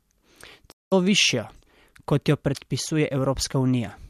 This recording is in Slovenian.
višjo, kot jo predpisuje Evropska unija!